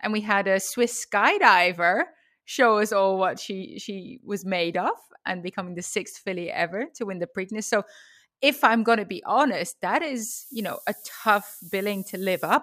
and we had a swiss skydiver show us all what she she was made of and becoming the sixth filly ever to win the Preakness. So if I'm going to be honest, that is, you know, a tough billing to live up